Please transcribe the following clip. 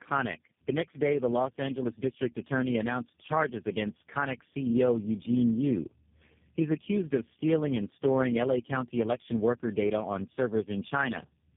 Konnech. The next day, the Los Angeles District Attorney announced charges against Konnech CEO Eugene Yu. He's accused of stealing and storing LA County election worker data on servers in China.